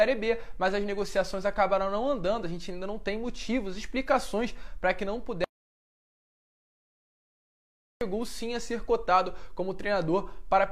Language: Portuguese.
Série B, mas as negociações acabaram não andando, a gente ainda não tem motivos explicações para que não pudesse chegou sim a ser cotado como treinador para